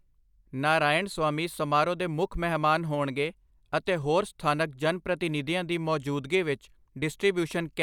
ਨਾਰਾਇਣਸਵਾਮੀ ਸਮਾਰੋਹ ਦੇ ਮੁੱਖ ਮਹਿਮਾਨ ਹੋਣਗੇ ਅਤੇ ਹੋਰ ਸਥਾਨਕ ਜਨਪ੍ਰਤੀਨਿਧੀਆਂ ਦੀ ਮੌਜੂਦਗੀ ਵਿੱਚ ਡਿਸਟ੍ਰੀਬਿਊਸ਼ਨ